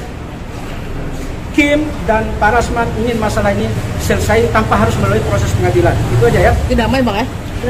Kim dan Parasman ingin masalah ini selesai tanpa harus melalui proses pengadilan. Itu aja ya. Ini damai bang ya.